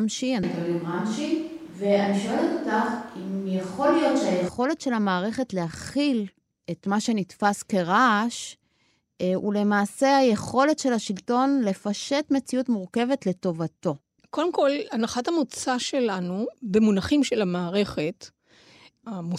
גרמשי, אנטוניו גרמשי, ואני שואלת אותך אם יכול להיות שהיכולת של המערכת להכיל את מה שנתפס כרעש, אה, הוא למעשה היכולת של השלטון לפשט מציאות מורכבת לטובתו. קודם כל, הנחת המוצא שלנו, במונחים של המערכת, המושג